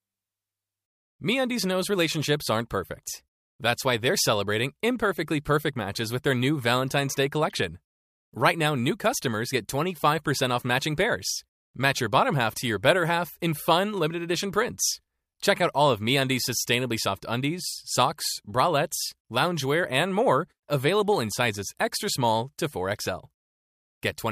MeUndies knows relationships aren't perfect. That's why they're celebrating imperfectly perfect matches with their new Valentine's Day collection. Right now, new customers get 25% off matching pairs. Match your bottom half to your better half in fun limited edition prints. Check out all of MeUndies sustainably soft undies, socks, bralettes, loungewear, and more available in sizes extra small to 4XL. Get